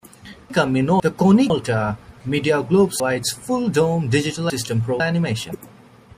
The Konica Minolta Mediaglobe system provides full-dome digital animation.